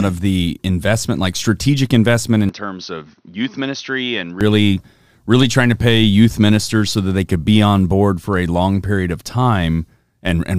of the investment, like strategic investment in terms of youth ministry and really, really trying to pay youth ministers so that they could be on board for a long period of time and and